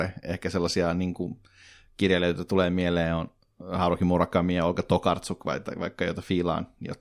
Ehkä sellaisia niin kuin, kirjailijoita tulee mieleen on Haruki Murakami ja Olga Tokarczuk, vaikka joita fiilaan,